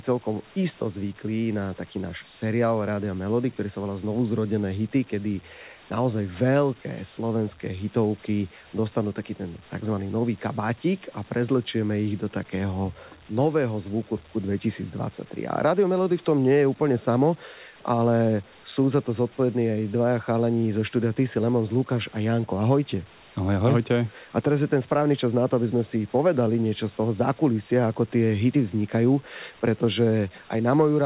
celkom isto zvykli na taký náš seriál Rádia Melody, ktorý sa volá Znovu zrodené hity, kedy naozaj veľké slovenské hitovky dostanú taký ten tzv. nový kabátik a prezlečujeme ich do takého nového zvuku roku 2023. A Rádio Melody v tom nie je úplne samo, ale sú za to zodpovední aj dvaja chalani zo štúdia Ty si Lemon z Lukáš a Janko. Ahojte. Ahoj, ahoj. Ahojte. A teraz je ten správny čas na to, aby sme si povedali niečo z toho zákulisia, ako tie hity vznikajú, pretože aj na moju